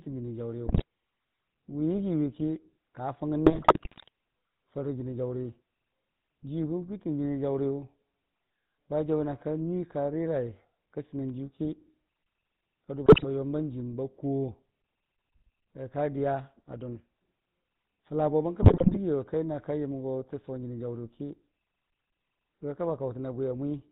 kwiitən jɨnii jaʊriyʊ, gʊ n'yɨgiiwiki ka fʊngngənne farə jənii jaʊri, jiiwʊ bən kwiitən jɨnii jaʊriyʊ ba jaʊna ba nuii ka rirai ka siitən n'jiiyu ki kadʊ ba taʊ yamba n'jiim ba kuwo kika diya adʊni, fʊlabo bən kabi bən dəgiiye wa kaiyʊ na ka yəm go tə faʊ n'jənii jaʊriyʊki kəka kaba kaʊ təne bwi amwi